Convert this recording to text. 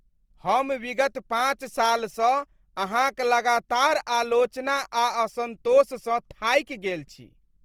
हम विगत पाँच सालसँ अहाँक लगातार आलोचना आ असंतोष सँ थाकि गेल छी।